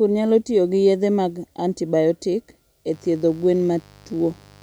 nyalo tiyo gi yedhe mag antibiotic e thiedho gwen ma tuwo.